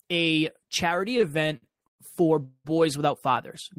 a charity event for Boys Without Fathers,